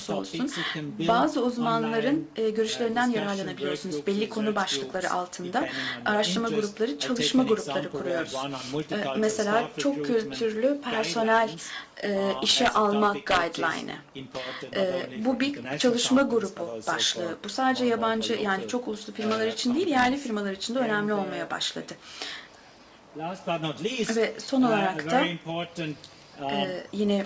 olsun bazı uzmanların e, görüşlerinden uh, yararlanabiliyorsunuz. Belli konu başlıkları altında araştırma grupları, çalışma grupları kuruyoruz. E, mesela çok kültürlü personel işe almak guideline'ı. Bu bir çalışma grubu başlığı. Ee, bu sadece yabancı yani şey, çok uluslu e, firmalar için değil yerli firmalar için de önemli olmaya uh, başladı. Ve son uh, olarak da Um, ee, yine